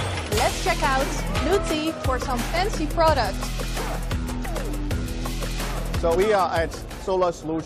Let's check out BLUETTI for some fancy products. So we are at Solar Solution